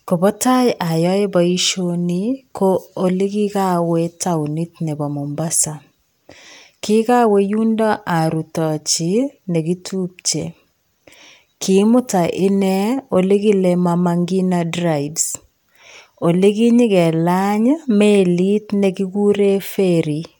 Kobatai ayoe boishoni ii ko olekikawee taonit neboo Mombasa, kikawee yundo arutochii i nekitupche, kimutan inee olekilee Mama Ngina drives, olekinyokelany meliit nekikuren verry.